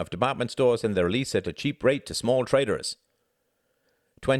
of department stores and their lease at a cheap rate to small traders.